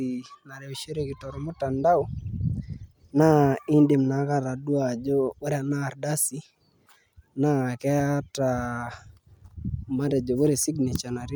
naasishoreki tormutandao naa iindim naake atadua ajo ore ena ardasi naa keeta matejo ore signature natii